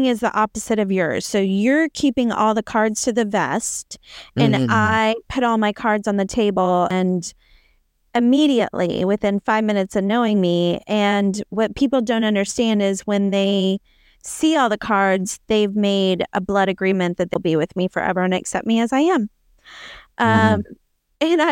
is the opposite of yours. So you're keeping all the cards to the vest, and mm-hmm. I put all my cards on the table and immediately within five minutes of knowing me. And what people don't understand is when they see all the cards, they've made a blood agreement that they be with me forever and accept me as I am. Mm-hmm. Um, And I